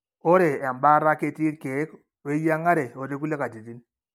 Ore embaata ketii irkeek oeyieng'are otekulie katitin.